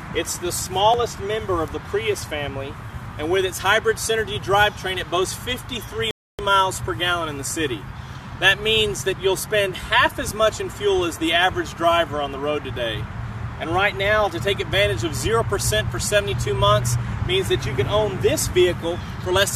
It's the smallest member of the Prius family and with its hybrid Synergy drivetrain it boasts 53 miles per gallon in the city. That means that you'll spend half as much in fuel as the average driver on the road today. And right now to take advantage of 0% for 72 months means that you can own this vehicle for less